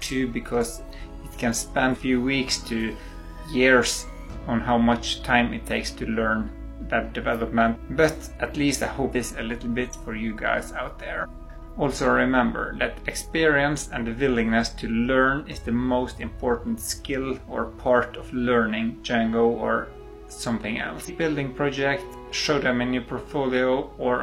to because it can span few weeks to years on how much time it takes to learn web development But at least I hope this a little bit for you guys out there. Also remember that experience and the willingness to learn is the most important skill or part of learning Django or something else. Keep building projects, show them in your portfolio or